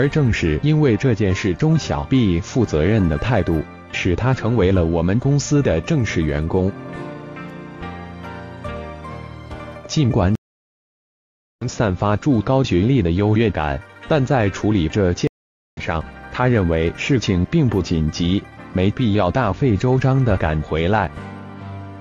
正是因为这件事，中小 B 负责任的态度，使他成为了我们公司的正式员工。尽管散发住高学历的优越感，但在处理这件上，他认为事情并不紧急，没必要大费周章的赶回来。